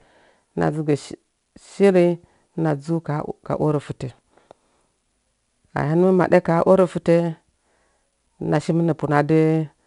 hɨna dzɨ gə shiri hɨnəa dzuu ka orə fɨtə ahɨn mɨ maɗye ka ha orə fɨtə hɨnə shi mɨnə punadɨ